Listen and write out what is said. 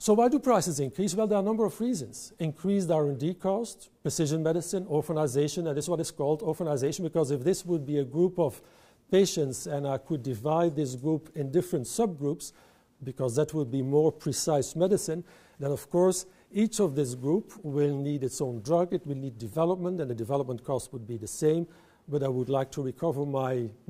So why do prices increase? Well, there are a number of reasons. Increased R&D cost, precision medicine, orphanization, and this is what is called orphanization because if this would be a group of patients and I could divide this group in different subgroups, because that would be more precise medicine, then of course each of this group will need its own drug, it will need development, and the development cost would be the same, but I would like to recover my